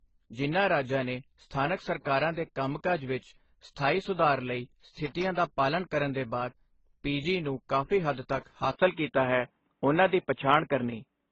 ਜਿਨ੍ਹਾਂ ਰਾਜਾਂ ਨੇ ਸਥਾਨਕ ਸਰਕਾਰਾਂ ਦੇ ਕੰਮਕਾਜ ਵਿੱਚ ਸਥਾਈ ਸੁਧਾਰ ਲਈ ਸਥਿਤੀਆਂ ਦਾ ਪਾਲਣ ਕਰਨ ਦੇ ਬਅਦ ਪੀਜੀ ਨੂੰ ਕਾਫ਼ੀ ਹੱਦ ਤੱਕ ਹਾਸਲ ਕੀਤਾ ਹੈ, ਉਨ੍ਹਾਂ ਦੀ ਪਛਾਣ ਕਰਨੀ।